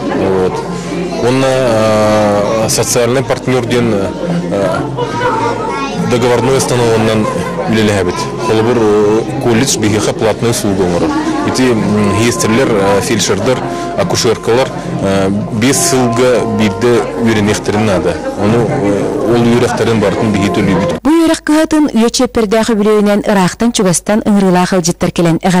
Оны социальный партнерден ден договорной основы үлелі әбет. Қолыбыр колледж бігеға платную услугы оңырыр ити хиестерлер э, фельдшердер акушеркалар э, бес сылга бирде үйренектерин ада ону э, ол үйректерин бартын бигите лүбүт бу үйрек кыһатын үйөче пердәхи бүлөөнөн ырахтан чугастан ыңырылаа кылжыттар келен